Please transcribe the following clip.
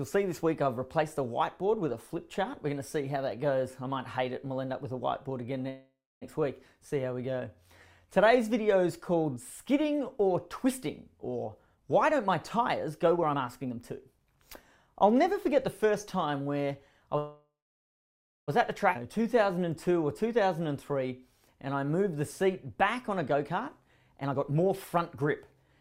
see this week I've replaced the whiteboard with a flip chart. We're going to see how that goes. I might hate it and we'll end up with a whiteboard again next week. See how we go. Today's video is called Skidding or Twisting, or Why Don't My Tyres Go Where I'm Asking Them To? I'll never forget the first time where I was at the track, know, 2002 or 2003, and I moved the seat back on a go kart and I got more front grip